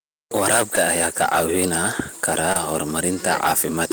Waraabka ayaa kaa caawin kara horumarinta caafimaadka